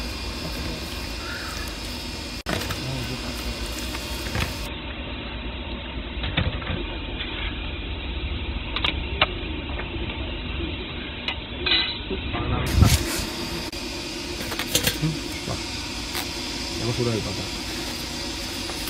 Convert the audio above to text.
சூடாக பார்க்கலாம்